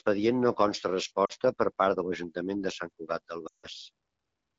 l'expedient no consta resposta per part de l'Ajuntament de Sant Cugat del Vallès.